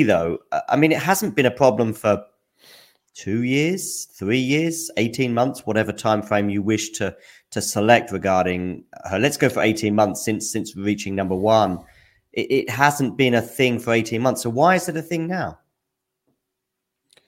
though, uh, I mean, it hasn't been a problem for two years, three years, 18 months, whatever time frame you wish to to select regarding her. Let's go for 18 months since since reaching number one. It, it hasn't been a thing for 18 months. So why is it a thing now?